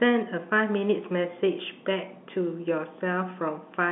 send a five minutes message back to yourself from five